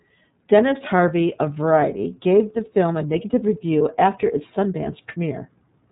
Dennis Harvey of "Variety" gave the film a negative review after its Sundance premiere.